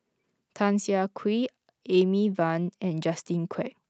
Tan Siah Kwee Amy Van and Justin Quek